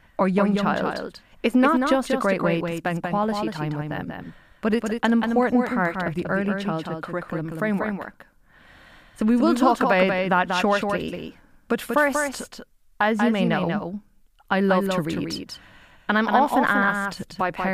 or young child is not just a great way to spend quality time with them, but it's an important part of the early childhood curriculum framework so we will talk about that shortly. But first, as you may know, I love to read. And I'm often asked by